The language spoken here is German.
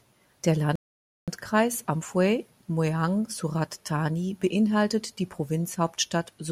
Der Landkreis Amphoe Mueang Surat Thani beinhaltet die Provinzhauptstadt